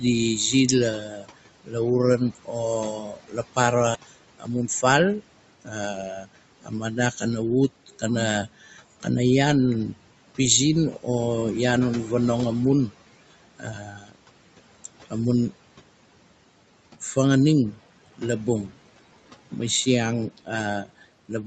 di izi lauran o la para mun faal, a manda, kana wut kana iyaan pizino iyaan fanong amun fanganing labung. Masiang,